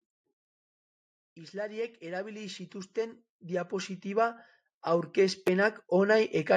Hizlariek erabili zituzten diapositiba aurkezpenak hona